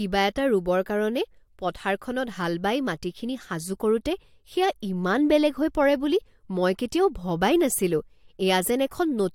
কিবা এটা ৰুবৰ কাৰণে পথাৰখনত হাল বাই মাটিখিনি সাজু কৰোঁতে সেয়া ইমান বেলেগ হৈ পৰে বুলি মই কেতিয়াও ভবাই নাছিলোঁ। এয়া যেন এখন